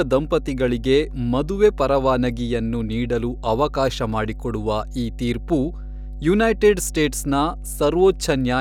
ದಂಪತಿಗಳಿಗೆ ಮದುವೆ ಪರವಾನಗಿಯನ್ನು ನೀಡಲು ಅವಕಾಶ ಮಾಡಿಕೊಡುವ ಈ ತೀರ್ಪು, ಯುನೈಟೆಡ್ ಸ್ಟೇಟ್ಸ್ನ ಸರ್ವೋಚ್ಚ